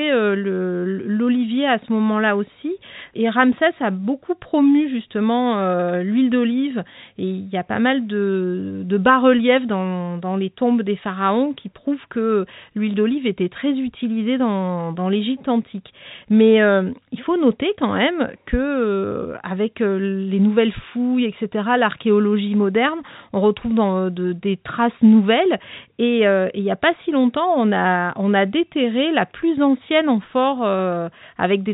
euh, l'olivier à ce moment-là aussi. Et Ramsès a beaucoup promu justement euh, l'huile d'olive. Et il y a pas mal de, bas-reliefs dans, les tombes des pharaons qui prouvent que l'huile d'olive était très utilisée dans, l'Égypte antique. Mais il faut noter quand même que avec les nouvelles fouilles, etc., l'archéologie moderne, on retrouve dans, des traces nouvelles euh, et il n'y a pas si longtemps, on a, déterré la plus ancienne amphore euh, avec des